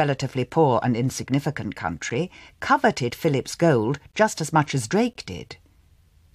relatively poor and insignificant country, coveted Philip's gold just as much as Drake did.